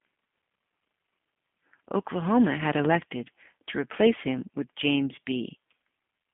Oklahoma had elected to replace him with James B.